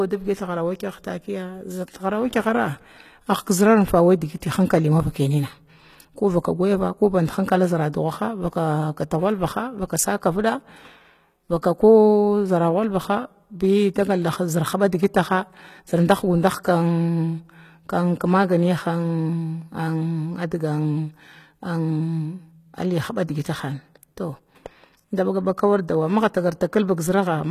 dafiga thigara wakagaga ciwa takiya thigara a wakagara agga ki zəra rihfa wai digiti hinkalin invakai nina, ko vaka gwayava ko band hinkala zara dugaha ko gata hulfa ko asa davida vaka ko zəra hulfaha bi dagal da huba zər digitaha ko dahgu dahga zər maganiha an an adigan an lidiga huba digitahan to ənda baga kawar dawa maga tagar tag kilbi ki